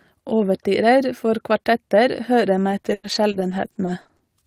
Ouverturer for kvartetter hører med til sjeldenhetene.